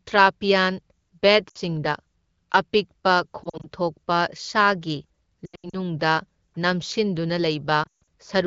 intertrappean ꯕꯦꯗꯁꯤꯡꯗ ꯑꯄꯤꯛꯄ ꯈꯣꯝ ꯊꯣꯛꯄ ꯁꯥꯒꯤ ꯂꯩꯅꯨꯡꯗ ꯅꯝꯁꯤꯟꯗꯨꯅ ꯂꯩꯕ ꯁꯔꯨ